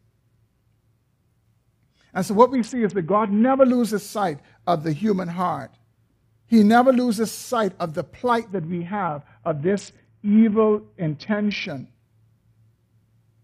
And so, what we see is that God never loses sight of the human heart. He never loses sight of the plight that we have, of this evil intention